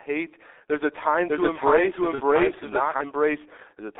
hate, there's a time to embrace, there's a time to not embrace, there's a